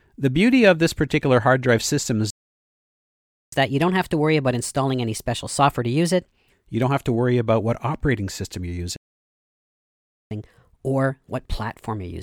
The beauty of this particular hard drive system is that you don't have to worry about installing any special software to use it. You don't have to worry about what operating system you're using or what platform you're using.